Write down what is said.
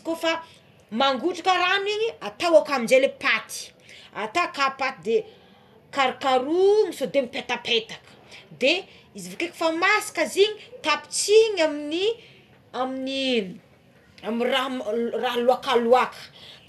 ko fa mangotraka rano igny atao aka aminjay le paty ata aka paty de karokarohina sao de de petapetaka de izy vekeo ka fa masaka izy igny tapotsihina amigny amigny amign'ny amign raha rah loaka loaka